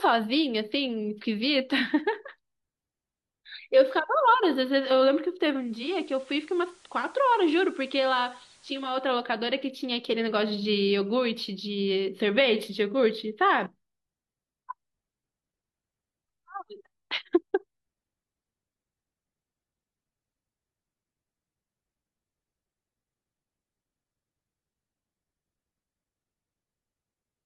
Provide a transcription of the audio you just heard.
sozinha, assim, esquisita. Eu ficava horas. às vezes- Eu lembro que teve um dia que eu fui e fiquei umas quatro horas, juro, porque lá tinha uma outra locadora que tinha aquele negócio de iogurte, de sorvete, de iogurte, sabe?